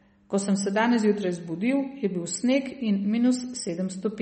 Ko sem se danes zjutraj zbudil, je bil sneg in minus sedem stopinj